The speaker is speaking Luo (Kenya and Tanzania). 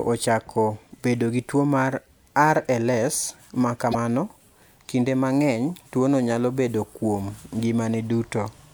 ochako bedo gi tuo mar RLS ma kamano, kinde mang�eny, tuono nyalo bedo kuom ngimani duto.